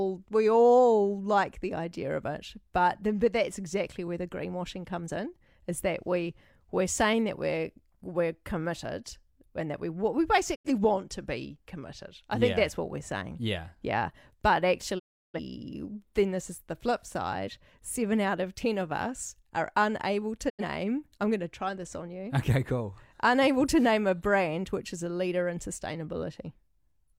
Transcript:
we all like the idea of it, but then but that's exactly where the greenwashing comes in. Is that we we're saying that we're we're committed and that we we basically want to be committed. I think yeah. that's what we're saying. Yeah. Yeah. But actually then this is the flip side. 7 out of 10 of us are unable to name. I'm going to try this on you. Okay, cool. Unable to name a brand which is a leader in sustainability.